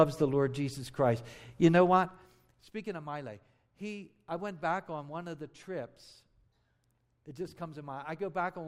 the Lord Jesus Christ. You know what? Speaking of Miley, he, I went back on one of the trips. It just comes to mind. I go back on